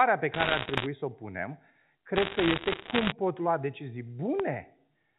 pe care ar trebui să o punem, cred că este cum pot lua decizii bune